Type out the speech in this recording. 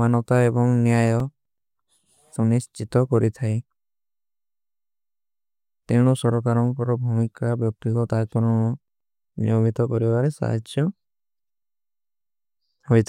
ତମାନୋତା ଏବୋଂ ନିଯାଯୋ ସୁନିଶ୍ଚିତୋ କରୀ ଥାଈ ତେରେନୋ ସୁରୋଖାରୋଂ କର। ଭୁମିକା ବ୍ଯୋକ୍ତିକୋ ଦାଚରଣୋ ନିଯମିତୋ କରୀ ବାରେ ସାଚ୍ଚୋ ହୋଈ